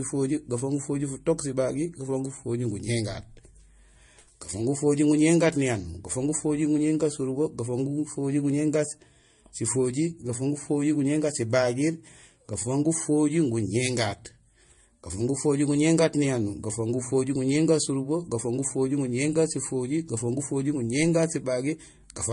sifojiir, gafang gufojiir futook sibagiir, gafang gufojiir guñéén, gafang gufojiir guñéén niyanuur, gafang gufojiir guñéén surubo, gafang gufojiir guñéén sifojiir, gafang gufojiir guñéén sibagiir, gafang gufojiir guñéén gaat, gafang gufojiir guñéén gaat niyanuur, gafang gufojiir guñéén gaat surubo, gafang gufojiir guñéén gaat sifojiir, gafang gufojiir guñéén gaat sibagiir